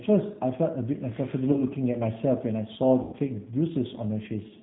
first I felt a bit uncomfortable looking at myself when I saw the fake bruises on my face